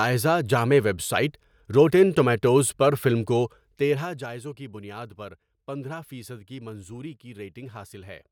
جائزہ جامع website Rotten Tomatoes پر فلم کو ۱۳ جائزوں کی بنیاد پر ۱۵ فیصد کی منظوری کی ریٹنگ حاصل ہے۔